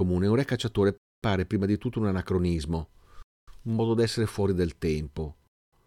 comune. Un re cacciatore pare prima di tutto un anacronismo, un modo d'essere fuori del tempo,